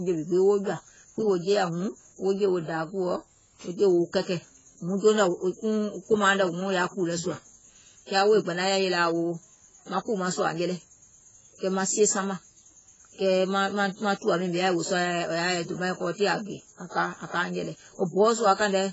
jùȧ sùȧ kùù lɛ e nɔ̀ŋ jìwì gbee woo jɔ̀ȧ, kuŋ wò jeeyȧ wuŋ woo jeè wo dȧȧ kùòɛ, woo jeè wo kɛkɛ̀, kòmauŋ nɛ̀ wuŋ yaȧ kùù la sùȧ, kɛɛ aŋ woì gbȧnaŋ nyȧŋ yè nyaŋ wowo maŋ kùù maŋ sùȧ ȧŋ nyɛlɛ, kɛɛ maŋ siew saŋ mȧŋ, kɛɛ maŋ tùwa miiŋ yaȧ yɛi wòò sùȧ dòmaaŋ kɔɔì tiŋ ȧŋ gòo aŋ ka aŋ nyɛ̀lɛ̀, wuŋ boɔ̀ sùȧ kàìŋ nɛ,